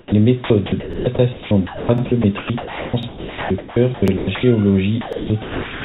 Les méthodes de datations radiométriques constituent le cœur de la géologie isotopique.